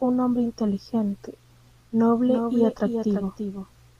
un hombre inteligente, noble y atractivo.